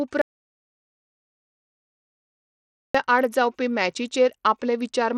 उपरांत आड जावपी मॅचींचेर आपले विचार